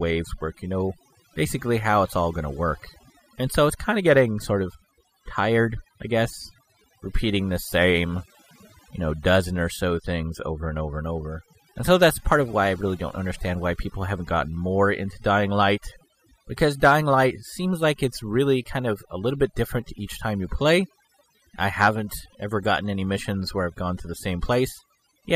waves work, you know basically how it's all going to work. And so it's kind of getting sort of tired, I guess, repeating the same, you know, dozen or so things over and over and over. And so that's part of why I really don't understand why people haven't gotten more into Dying Light because Dying Light seems like it's really kind of a little bit different each time you play. I haven't ever gotten any missions where I've gone to the same place. Yeah,